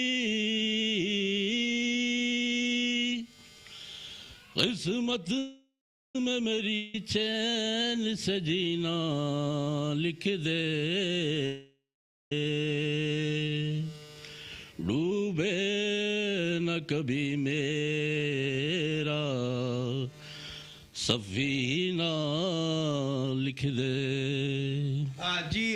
किस्मत में मेरी चैन से जीना लिख दे डूबे न कभी मेरा सफीना लिख दे